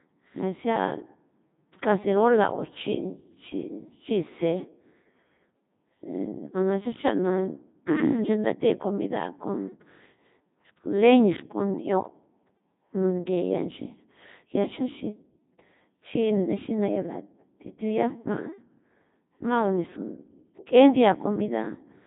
asea' cazerola o nchi nchin nchisen' ana cho cha'na chi ndathe comida con leña kon 'ion' nundhe ya nchi ya chunxi chin ixin neyala thi th ya jma jma o nisu ng'e nthia comida